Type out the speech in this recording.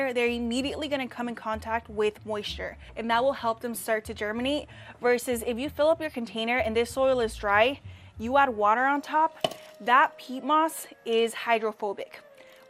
there, they're immediately gonna come in contact with moisture and that will help them start to germinate versus if you fill up your container and this soil is dry, you add water on top, that peat moss is hydrophobic